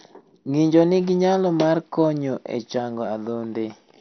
Ng'injo nigi nyalo mar konyo e chango adhonde.